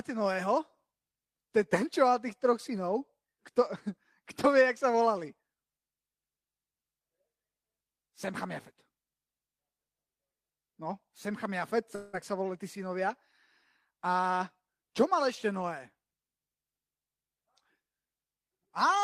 Noého? To je ten, čo mal tých troch synov? Kto, kto vie, jak sa volali? Semcham Jafet. No, Semcham Jafet, tak, tak sa volali tí synovia. A čo mal ešte Noé?